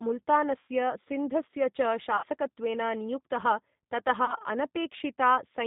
मुल्तानस्य सिन्धस्य च शासकत्वेन नियुक्तः, ततः अनपेक्षिता